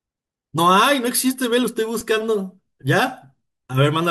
No hay, no existe, ve, lo estoy buscando. ¿Ya? A ver,